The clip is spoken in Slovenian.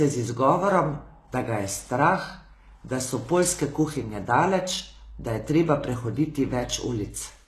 se z izgovorom, da ga je strah, da so poljske kuhinje daleč, da je treba prehoditi več ulic.